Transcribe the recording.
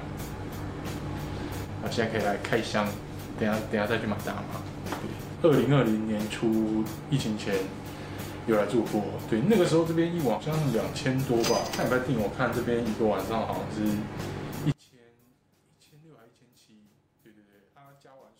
现在可以来开箱，等下等下再去买大码。对，二零二零年初疫情前有来住过，对，那个时候这边一晚好像两千多吧。那台定我看这边一个晚上好像是一千一千六还一千七，对对对，他加完